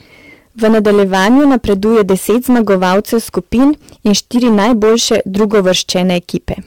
V nadaljevanje napreduje deset zmagovalcev skupin in štiri najboljše drugouvrščene ekipe.